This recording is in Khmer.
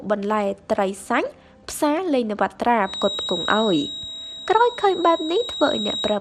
បន្លែត្រីសាច់ផ្សារលេងនវត្រាផ្គត់ផ្គង់ឲ្យ។ក្រោយឃើញបែបនេះធ្វើឲ្យអ្នក ប្រើ